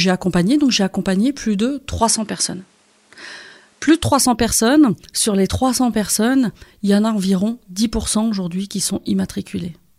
j'ai accompagné, donc j'ai accompagné plus de 300 personnes. Plus de 300 personnes, sur les 300 personnes, il y en a environ 10% aujourd'hui qui sont immatriculés.